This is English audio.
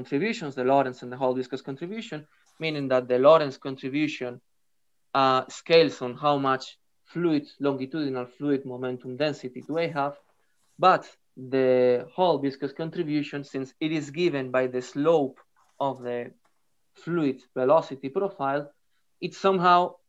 contributions, the Lorentz and the Hall viscous contribution, meaning that the Lorentz contribution uh, scales on how much fluid, longitudinal fluid momentum density do I have, but the Hall viscous contribution, since it is given by the slope of the fluid velocity profile, it somehow